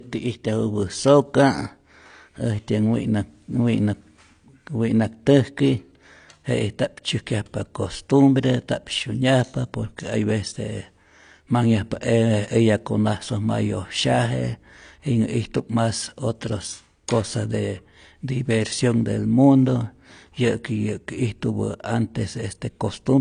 yäti ijtyajupä soka' äjtyä wi'nak wi'nak wi'naktäjki, jetij nta'p tzyäjkyajpa costumbre, nta'p syunyajpa por que hay vece manhyajpa e eya konasoj ma yosyaje, jinhä ijtup mas otros cosa de diversion del mundo, yä'ki yä'ki lo que ijtupä antes este costumbre